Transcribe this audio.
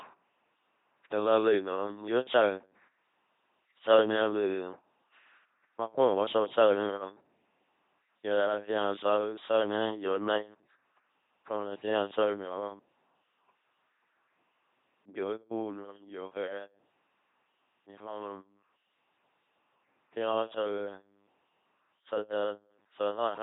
paâ tsouã tsaøã nénâ nonê guiaâ zianã zaøã tsaøã nénâ nonê guionå naínhã çónã laã zainã tsaøã nonê guionå iâ çuuã nonê guioå jeê iã jonã zianã bahâ tsaøã tsaøã taã tsaøã zánhã